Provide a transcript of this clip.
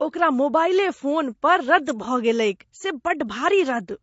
ओकरा मोबाईले फोन पर रद्द भऽ गेलैक से बड़ भारी रद्द ।